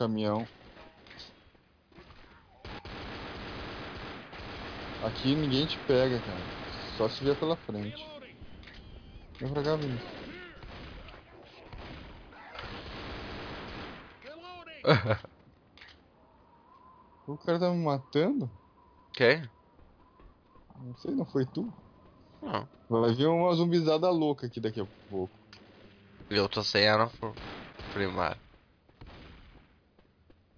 caminhão. Aqui ninguém te pega, cara. Só se vê pela frente. Vem pra cá, Vini. o cara tá me matando? Quem? Não sei, não foi tu? Não. Vai vir uma zumbizada louca aqui daqui a pouco. Eu tô sem arma primária.